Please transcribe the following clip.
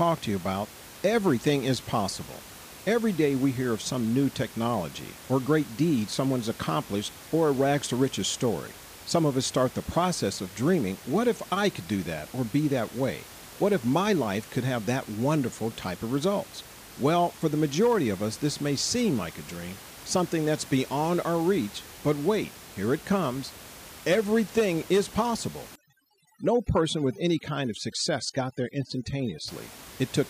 talk to you about everything is possible. Every day we hear of some new technology or great deed someone's accomplished or a rags to riches story. Some of us start the process of dreaming what if I could do that or be that way? What if my life could have that wonderful type of results? Well, for the majority of us, this may seem like a dream, something that's beyond our reach, but wait, here it comes. Everything is possible. No person with any kind of success got there instantaneously. It took